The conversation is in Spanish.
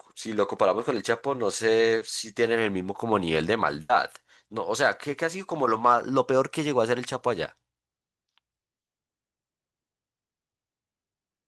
si lo comparamos con el Chapo, no sé si tienen el mismo como nivel de maldad. No, o sea, que, que ha sido como lo más, lo peor que llegó a ser el Chapo allá.